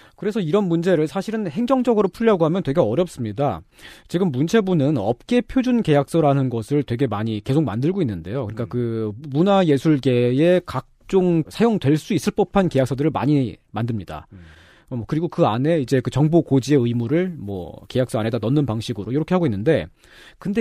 그래서 이런 문제를 사실은 행정적으로 풀려고 하면 되게 어렵습니다. 지금 문체부는 업계 표준 계약서라는 것을 되게 많이 계속 만들고 있는데요. 그러니까 음. 그 문화예술계의 각종 사용될 수 있을 법한 계약서들을 많이 만듭니다. 음. 어, 뭐 그리고 그 안에 이제 그 정보 고지의 의무를 뭐 계약서 안에다 넣는 방식으로 이렇게 하고 있는데 근데